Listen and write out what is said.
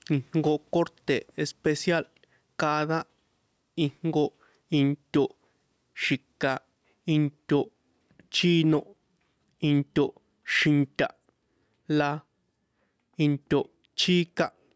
ijnko crte̱ especial cada ijnko into xi̱ka into chíno into xinta la into chíka